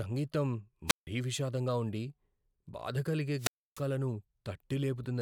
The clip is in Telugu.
సంగీతం మరీ విషాదంగా ఉండి, బాధాకలిగే జ్ఞాపకాలను తట్టి లేపుతుందని